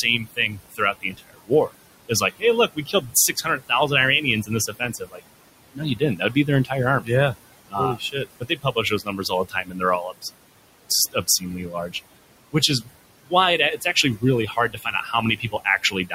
thing throughout the entire war. Is like, hey, look, we killed six hundred thousand Iranians in this offensive. Like, no, you didn't. That would be their entire army. Yeah, holy uh, shit. But they publish those numbers all the time, and they're all obscenely large, which is why it, it's actually really hard to find out how many people actually